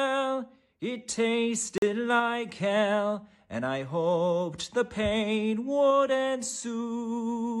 well, it tasted like hell, and I hoped the pain would end soon.